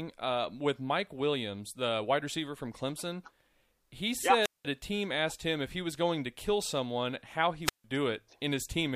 uh, with Mike Williams, the wide receiver from Clemson. He said that a team asked him if he was going to kill someone, how he do it in his team